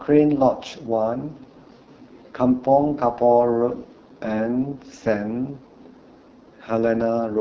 Cochrane Lodge one Kampong Kapor Road and Saint Helena Road